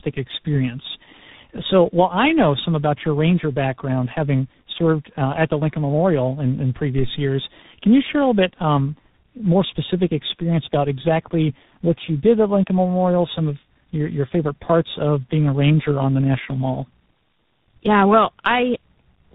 experience. So while I know some about your ranger background, having served uh, at the Lincoln Memorial in, in, previous years, can you share a little bit um, more specific experience about exactly what you did at Lincoln Memorial, some of your your favorite parts of being a ranger on the National Mall? Yeah, well, I